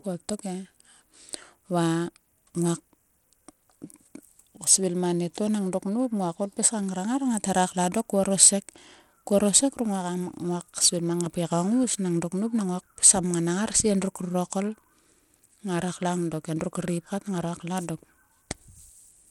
o tok e. Va nguak svil mang anieto nang dok nop. Nguak koul pis ka ngrang ngar ngat hera klang dok. Ko oresek. Ko orosek ruk nguaka svil mang a pui ka ngouse nang dok nop. nang nguak pis ka ngrang ngar. Si endruk rurokol ngara klang dok. Endruk ireip kat ngara klang dok.